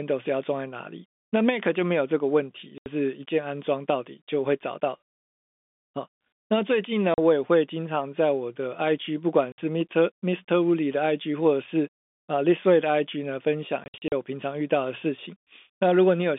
Windows 要装在哪里。那 Mac 就没有这个问题，就是一键安装到底就会找到。好，那最近呢，我也会经常在我的 IG，不管是 Mr. Mr. Wu 里的 IG，或者是啊 Listway 的 IG 呢，分享一些我平常遇到的事情。那如果你有